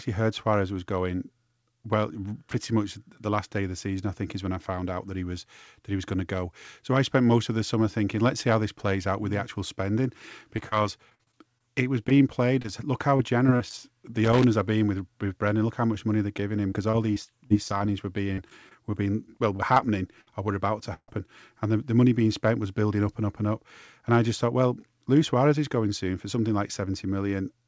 actually heard Suarez was going well, pretty much the last day of the season, I think, is when I found out that he was that he was going to go. So I spent most of the summer thinking, let's see how this plays out with the actual spending, because it was being played as look how generous the owners are being with with Brendan. Look how much money they're giving him, because all these these signings were being were being well were happening or were about to happen, and the, the money being spent was building up and up and up. And I just thought, well, Luis Suarez is going soon for something like seventy million.